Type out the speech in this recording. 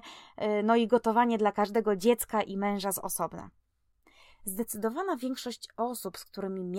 y, no i gotowanie dla każdego dziecka i męża z osobna zdecydowana większość osób, z którymi